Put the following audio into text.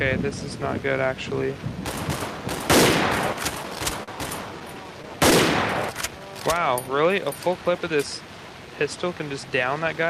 okay, this is not good actually. Wow, really? A full clip of this pistol can just down that guy?